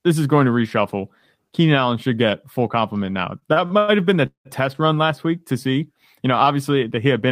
this is going to reshuffle. Keenan Allen should get full complement now. That might have been the test run last week to see. You know, obviously that he had been